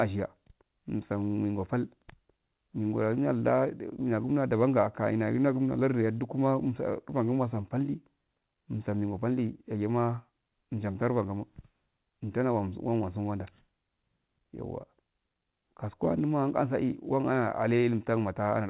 asiya umsan wingopal wingoda gundala umya guruna dabamda akama inagun lardiya duk ma msan gulfanma sam paldi umsan dimo paldi yajamaa msham farban gumo untana wan wansun namda yawa kas kuwa numa angasae wan ana ale lumtagunta